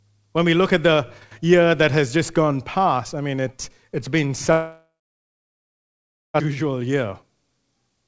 When we look at the year that has just gone past, I mean, it, it's been such unusual year.